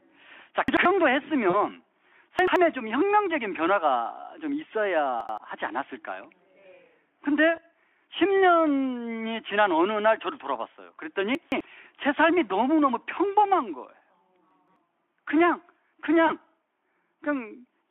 자, 그 정도 했으면 삶에 좀 혁명적인 변화가 좀 있어야 하지 않았을까요? 근데 10년이 지난 어느 날 저를 돌아봤어요. 그랬더니 제 삶이 너무너무 평범한 거예요. 그냥, 그냥, 그냥